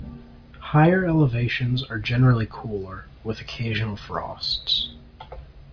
Higher elevations are generally cooler, with occasional frosts.